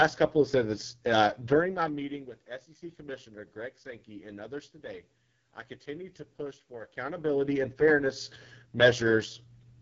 last couple of sentences. Uh, During my meeting with SEC Commissioner Greg Sankey and others today, I continue to push for accountability and fairness measures